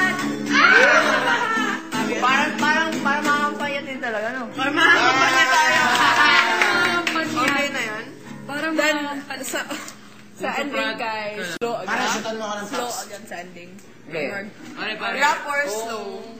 Sa Yung ending, Brad, guys. ikaw na. Para again. shootan mo ako ng Slow props. again sa ending. Okay. Ano ba? Rap or oh. slow?